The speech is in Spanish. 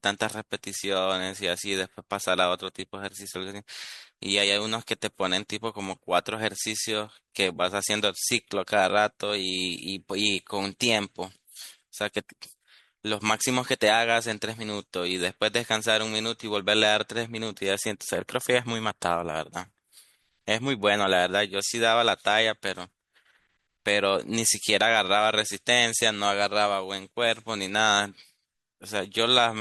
tantas repeticiones y así, después pasar a otro tipo de ejercicio. algo así. Y hay unos que te ponen tipo como cuatro ejercicios que vas haciendo el ciclo cada rato y, y, y con tiempo. O sea, que los máximos que te hagas en tres minutos y después descansar un minuto y volverle a dar tres minutos y así. Entonces, el profe es muy matado, la verdad. Es muy bueno, la verdad. Yo sí daba la talla, pero pero ni siquiera agarraba resistencia, no agarraba buen cuerpo ni nada. O sea, yo la,